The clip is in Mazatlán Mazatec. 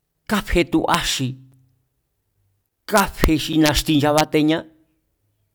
káfe tu axi káfe xi naxti nchabateñá,